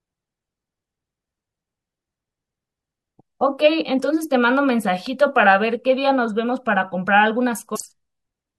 Ok, entonces te mando un mensajito para ver qué día nos vemos para comprar algunas cosas.